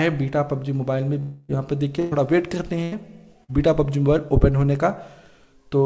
है beta PUBG mobile में यहाँ पर देखिए थोड़ा वेट करते हैं बीटा पबजी मोबाइल ओपन होने का तो